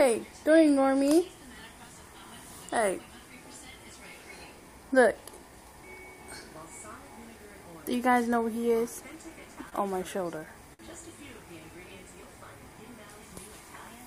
Hey, don't ignore me. Hey. Look. Do you guys know where he is? On my shoulder.